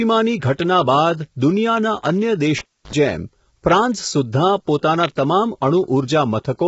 ઘટના બાદ દુનિયાના અન્ય દેશોની જેમ, ફ્રાંસ સુધ્ધાં પોતાના તમામ અણુઊર્જા મથકોનો,